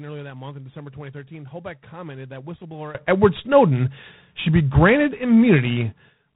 earlier that month in December 2013, Hoback commented that whistleblower Edward Snowden should be granted immunity